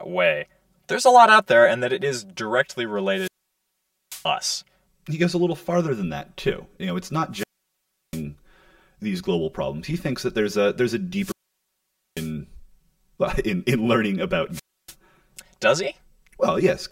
way. There's a lot out there, and that it is directly related us. He goes a little farther than that too. You know, it's not these global problems. He thinks that there's a there's a deeper in in in learning about Does he? Well, yes.